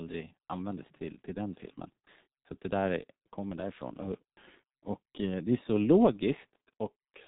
aldrig användes till, till den filmen. Så det där kommer därifrån. Och, och eh, det är så logiskt och